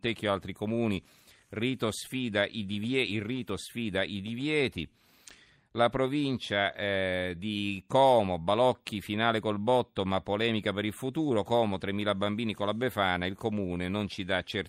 Montecchio e altri comuni, rito divie- il rito sfida i divieti, la provincia eh, di Como, Balocchi finale col botto ma polemica per il futuro, Como 3.000 bambini con la Befana, il comune non ci dà